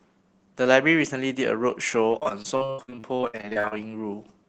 the library recently did a roadshow on Song Koon Poh and Liao Yingru